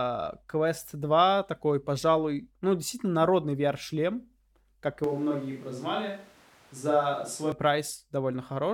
а, Quest 2 такой, пожалуй, ну, действительно народный VR-шлем, как его многие прозвали, за свой прайс довольно хорош.